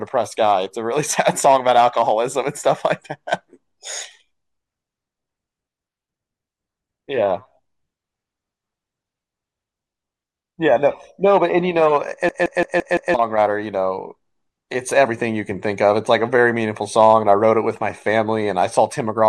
depressed guy. It's a really sad song about alcoholism and stuff like that. Yeah. Yeah, no, no, but and you know, and songwriter, you know, it's everything you can think of. It's like a very meaningful song, and I wrote it with my family, and I saw Tim McGraw